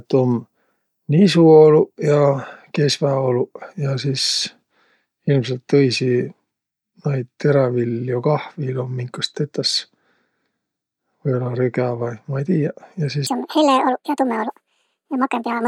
et um nisuoluq ja kesväoluq ja sis ilmselt tõisi naid teräviljo kah um, minkast tetäs, või-ollaq rügä vai ma ei tiiäq. Ja sis um helle oluq ja tummõ oluq, ja makõmb ja